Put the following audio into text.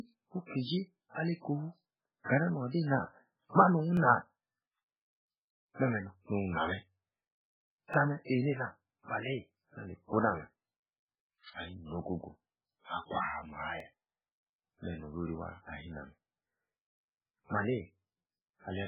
wazi-wukeijei aliko'h-fu kana-nuabi-nah. mah-nun-nah, meh-meh nun-nah-meh tah-meh einei-nah maleyi nali kuna meh ayi-no-go-go akwah-oh-mah-yah meh-meh no-rori-waah ah-yi-nah-meh. Maleiyi alia